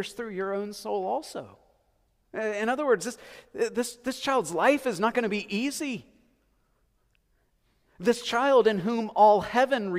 through your own soul also. In other words, this, this, this child's life is not going to be easy. This child in whom all heaven